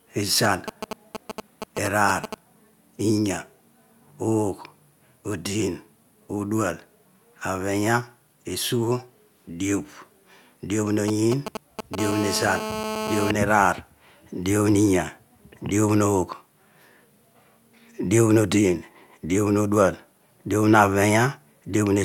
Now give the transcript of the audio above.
Izal. iraan. iya. agh. odin. odual. abhuga eaugho. diay. diagh noyi. diabh mzal. diabh ngaar duabh niya. diabh agh. diabh nodu diabhhodul. diabhnabhian diabhuesugho.